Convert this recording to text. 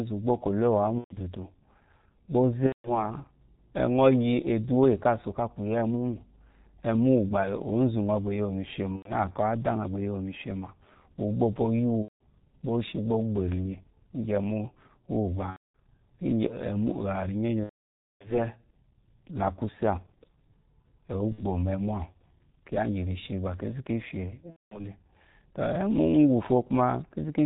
énzù gbá o kò ló èwà wú òdùdù, gbá ɔ́ zɔ́ ǎ, ŋɔ yi eduwó íyì káa sò káa kwù yá ɛmwú mô, ɛmwú úwù gbà. Ɛmwú úwù ǒnzú ŋɔ gbà e ye wu mu ìfyèmò nâ kɔ ádá ŋa gbà e ye wu mu ìfyèmò àwù, uwu gbá ò bo yí wu gbá ǒ shi gbá ó gbò rinye íŋgyì ɛmwú úwù gbá rinye íŋgyì zɛ́ la kwúsé àwù ó kò na ɛmwú àwù. Kyiya íŋgyì ri shi gbà kínzú kí fyè le. uŋwùfo kwuma, kínzú kí